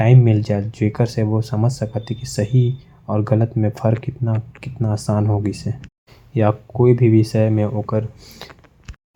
होयल और सच्चाई तक